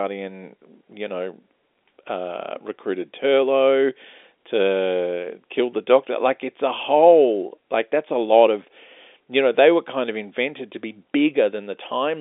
Guardian, you know, uh, recruited Turlough to kill the Doctor. Like it's a whole like that's a lot of you know, they were kind of invented to be bigger than the Time